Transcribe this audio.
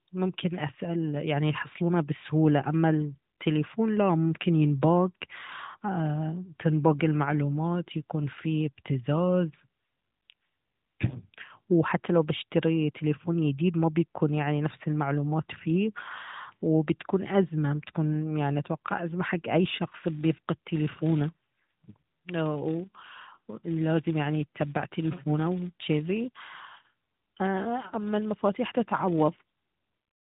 ممكن أسأل يعني يحصلونه بسهولة، أما التلفون لا ممكن ينباق، ا- تنباق المعلومات يكون فيه ابتزاز. وحتى لو بشتري تلفون يديد ما بيكون يعني نفس المعلومات فيه، وبتكون أزمة بتكون يعني اتوقع أزمة حق اي شخص بيفقد تليفونه. و و لازم يعني يتبع تليفونه وجذي، ا- اما المفاتيح تتعوض.